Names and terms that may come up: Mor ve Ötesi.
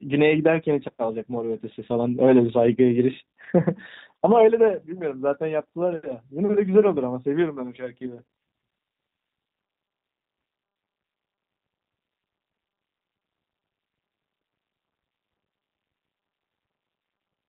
güneye giderken çalacak Mor ve Ötesi falan. Öyle bir saygıya giriş. Ama öyle de bilmiyorum zaten yaptılar ya. Yine de güzel olur ama seviyorum ben o şarkıyı da.